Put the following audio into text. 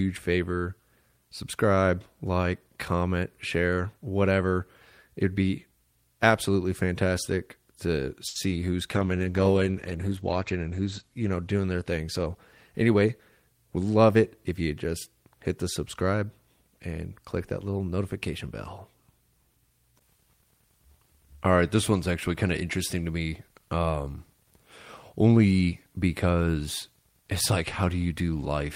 favor subscribe, like, comment, share, whatever. It'd be absolutely fantastic to see who's coming and going and who's watching and who's, you know, doing their thing. So, anyway, would love it if you just hit the subscribe and click that little notification bell. All right, this one's actually kind of interesting to me um, only because it's like, how do you do life?